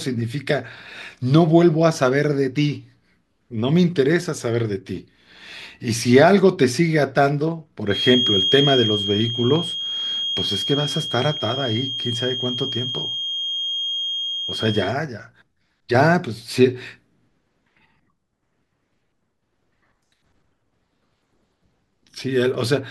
significa no vuelvo a saber de ti, no me interesa saber de ti. Y si algo te sigue atando, por ejemplo, el tema de los vehículos, pues es que vas a estar atada ahí, quién sabe cuánto tiempo. O sea, ya, ya, ya, pues sí, sí, el- o sea,